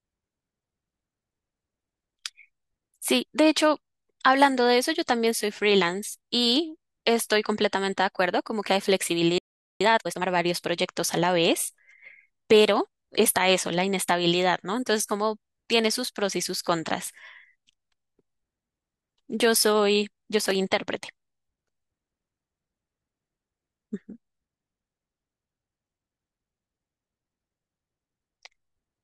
Sí, de hecho, hablando de eso, yo también soy freelance y estoy completamente de acuerdo, como que hay flexibilidad, puedes tomar varios proyectos a la vez, pero está eso, la inestabilidad, ¿no? Entonces, como tiene sus pros y sus contras. Yo soy, yo soy intérprete.